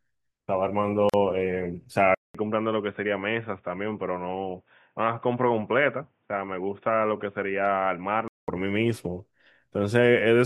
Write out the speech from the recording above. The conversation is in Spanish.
estaba armando, eh, o sea, estoy comprando lo que sería mesas también, pero no, no las compro completas. O sea, me gusta lo que sería armarla por mí mismo. Entonces he